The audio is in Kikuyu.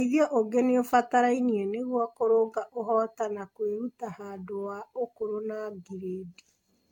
ũngĩ nĩũbataraine nĩguo kũrũnga ũhota na kwĩruta handũ wa ũkũrũ na ngirĩndi.